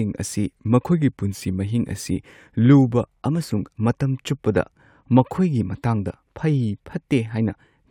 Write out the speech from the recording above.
ꯑꯁꯤ ꯃꯈꯣꯏꯒꯤ ꯄꯨꯟꯁꯤ ꯃꯍꯤꯡ ꯑꯁꯤ ꯂꯨꯕ ꯑꯃꯁꯨꯡ ꯃꯇꯝ ꯆꯨꯞꯄꯗ ꯃꯈꯣꯏꯒꯤ ꯃꯇꯥꯡꯗ ꯐꯩ-ꯐꯠꯇꯦ ꯍꯥꯏꯅ